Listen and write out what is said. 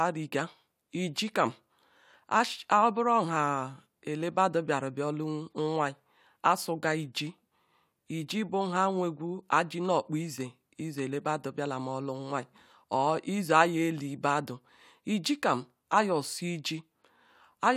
Arige ijikem oburu ha elebadu blaru bu olu nwol asuga iji iji bu nha awuu ajinokpa ezie elebadu bladu olu nwon or izi ayelibadu ijikam ayiozuiji